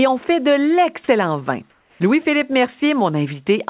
et on fait de l'excellent vin. Louis-Philippe Mercier, mon invité,